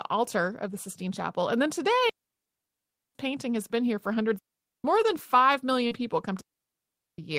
altar of the Sistine Chapel. And then today, painting has been here for hundreds more than 5 million people come to year.